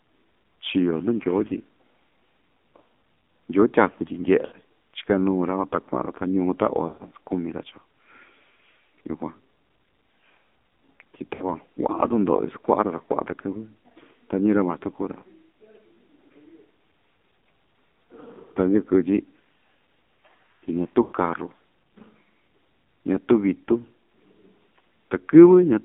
chio nuu ndyoo tyi ndyoo tyaku tyi ndyeꞌe‑ra chikanuu‑ra van ta kuaꞌa‑ra ta ñuu ta ora sakumi‑ra chiio yukuan tyi takuan kuaꞌa tundoꞌo isakuaꞌa ra sakuaꞌa takɨ́vɨ́ ta ñiꞌi‑ra mastru kuu‑ra ta ndya kɨvɨ tyi ñatuu karu ñatuu vitu takɨ́vɨ́